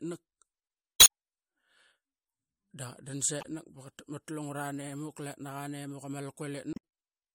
mak. Daqatdan setmak baqa tak mat tlungura ne mak letuaqa nemuk ama lukil itnak